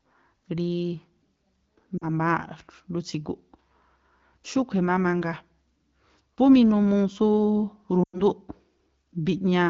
rííí ma̱mbáa̱ꞌlú tsiguꞌ, xúꞌkhui̱ má mangaa, phú minumuu tsú rundúꞌ, mbi̱ꞌñaa,